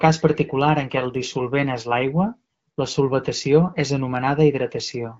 cas particular en què el dissolvent és l'aigua, la solvatació és anomenada hidratació.